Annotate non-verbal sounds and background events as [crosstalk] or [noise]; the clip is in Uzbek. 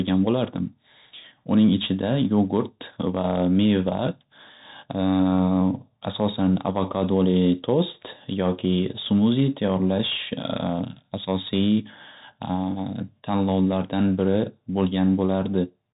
bo'lardim. Uning ichida yo'gurt va meva [hesitation] asosan avakadoli to'st yoki smuzi tayorlash [hesitation] asosiy [hesitation] tanlovlardan biri bo'lgan bo'lardi.